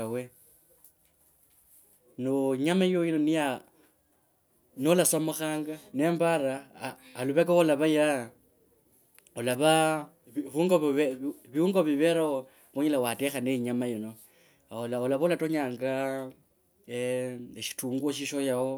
kawe, no inyama yiyo yino ni ya, alava, viungo, viungo, viungo vivereo vyonyela watekha ne yinyama yino. Olava olatonyanga eeh, eshitunguo shisha yao.